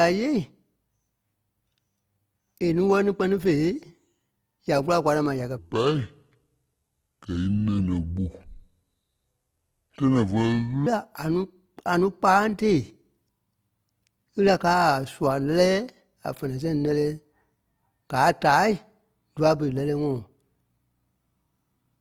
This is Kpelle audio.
káa íyêei, è núu wɛli ní kpɛ́ni fêei, ya kula kwaa da ma ya kɛ̀ pâi, gɛ́ í nɛ̀nɛ ɓó. Tãi da fulɔi ɣîla a núu kpáaŋ tee. ɣîla káa a sua lɛ́lɛɛ da fɛnɛ sɛŋ lɛ́lɛɛ. Gáa tâai dûa pere lɛ́lɛɛ ŋɔ́nɔ.